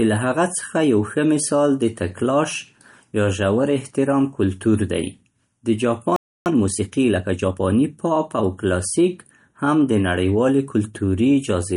له هغه څخه یو ښه مثال د "تکلاش" یا ژور احترام کلتور دی. د جاپان موسیقي، لکه جاپاني پاپ او کلاسیک، هم د نړیوالې کلتوري جاذبې